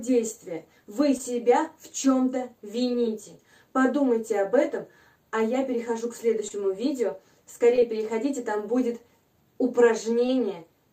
действия, вы себя в чем-то вините. Подумайте об этом, а я перехожу к следующему видео. Скорее переходите, там будет упражнение